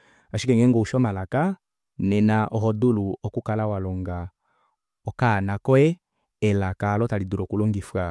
Ashike ngenge oushi omalaka nena ohodulu okukala walonga okaana koye elaka aalo tali dulu okulongifwa